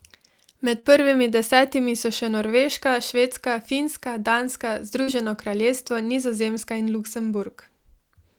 Med prvimi desetimi so še Norveška, Švedska, Finska, Danska, Združeno kraljestvo, Nizozemska in Luksemburg.